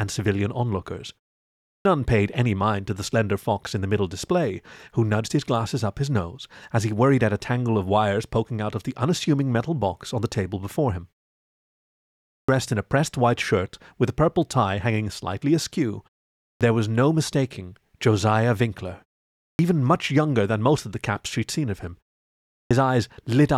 and civilian onlookers. None paid any mind to the slender fox in the middle display, who nudged his glasses up his nose as he worried at a tangle of wires poking out of the unassuming metal box on the table before him. Dressed in a pressed white shirt with a purple tie hanging slightly askew, there was no mistaking Josiah Winkler, even much younger than most of the caps she'd seen of him. His eyes lit